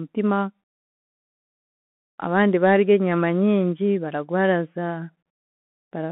hamutima, abandi badya enyama nyingi baragwara za,